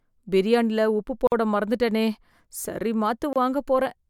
பிரியாணில உப்பு போட மறந்துட்டனே, சரி மாத்து வாங்க போறேன்.